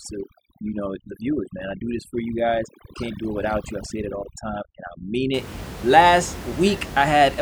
to, you know, the viewers, man. I do this for you guys. Can't do it without you. I say that all the time and I mean it. Last week I had